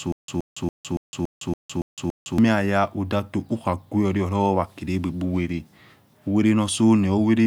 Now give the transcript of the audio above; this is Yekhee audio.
oso muaya wodato uya guoh hulahu wa khlegbebu wele, uwele noso ne uwele